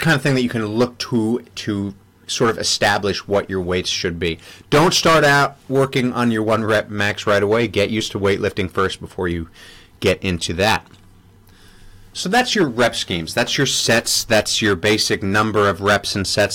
the kind of thing that you can look to to sort of establish what your weights should be. Don't start out working on your one rep max right away. Get used to weightlifting first before you get into that. So that's your rep schemes. That's your sets. That's your basic number of reps and sets